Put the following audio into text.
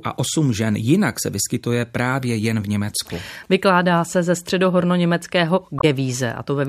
a 8 žen, jinak se vyskytuje právě jen v Německu. Vykládá se ze středohorno-německého Gevíze, a to ve